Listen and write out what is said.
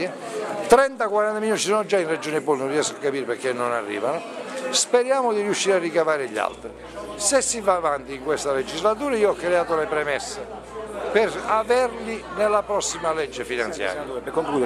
30, 40 milioni ci sono già in Regione Polo, non riesco a capire perché non arrivano, Speriamo di riuscire a ricavare gli altri. Se si va avanti in questa legislatura io ho creato le premesse per averli nella prossima legge finanziaria. Per concludere,